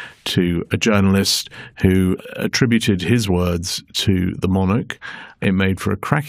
to a journalist who attributed his words to the monarch. It made for a cracking